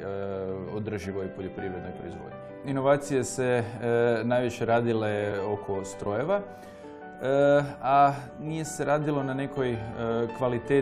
eh, održivoj poljoprivrednoj proizvodnji. Inovacije se eh, najviše radile oko strojeva, eh, a nije se radilo na nekoj kvaliteti,